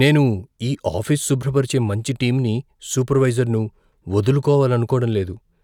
నేను ఈ ఆఫీస్ శుభ్రపరిచే మంచి టీంని, సూపర్వైజర్ను వదులుకోవాలనుకోవడం లేదు.